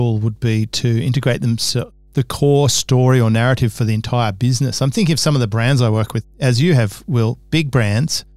tool would be to integrate them so the core story or narrative for the entire business. I'm thinking of some of the brands I work with, as you have, Will, big brands